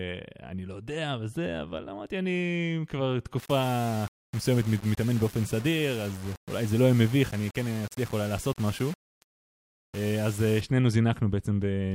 uh, אני לא יודע וזה, אבל אמרתי, אני כבר תקופה מסוימת מתאמן באופן סדיר, אז אולי זה לא יהיה מביך, אני כן אצליח אולי לעשות משהו. אה, אז אה, שנינו זינקנו בעצם